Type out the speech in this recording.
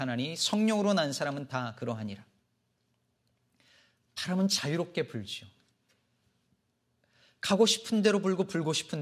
못하나니 성령으로 난 사람은 다 그러하니라. 바람은 자유롭게 불지요. 가고 싶은 대로 불고 불고 싶은